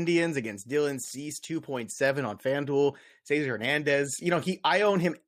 Indians against Dylan Cease, 2.7 on FanDuel. Cesar Hernandez, you know, he I own him